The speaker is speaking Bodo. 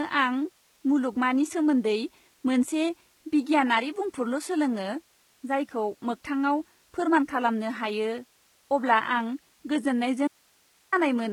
आं मुलुगमानि सोमोन्दै मोनसे बिगियानारि बुंफुरलु सोलोङो, जायखौ मोगथाङाव फोर्मान खालामनो हायो, अब्ला आं गोजोननायजों जानाय